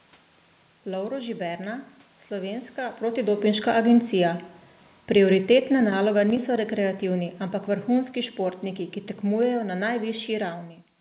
Lovro Žiberna, Slovenska protidopinška agencija: 'Prioritetna naloga niso rekreativni, ampak vrhunskih športniki, ki tekmujejo na najvišji ravni.